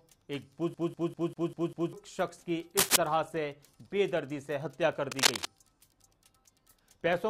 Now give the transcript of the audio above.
एक बुजुर्ग शख्स की इस तरह से बेदर्दी से हत्या कर दी गई पैसों